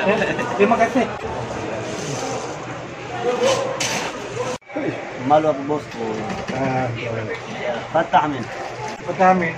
ya. Terima kasih. malu bosku. Ah, eh. Fatah Amin. Fatah